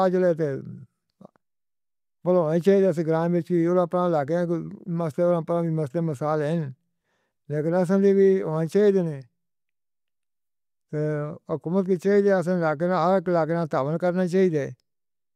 چلے تے پل ہوئیں چھے تے ایسے گرام چ اِدھر آپڑا لگے مست-مست مساج ہے۔ لیکن ایسے وی ہووݨ چھڈے نے تے سرکار کی چاہیے ایسے لڳ کے آڑکھشݨ دا تاواں کرݨا چاہیے۔